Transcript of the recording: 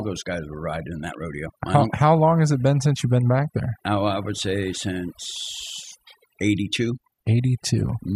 those guys were riding in that rodeo. How, um, how, long has it been since you've been back there? Oh, I would say since 82. 82.